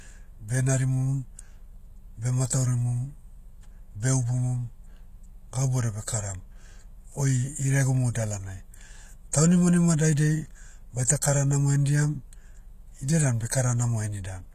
Benarimum, bematauraimum, beubumum, gau bouda bekaram. Oi iregumu dalanai. Taunimanima daidai. baita kara namo hendiam, idia dan bekara namo henidam,